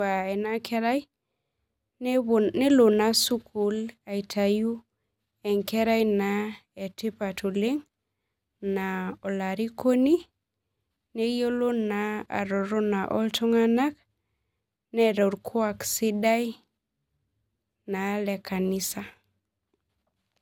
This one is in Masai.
ena kerai nelo naa sukul aitayu enkerai etipat oleng, naa olarikoni, neyiolo naa atotoni oltunganak neeta orkuak sidai naa lekanisa.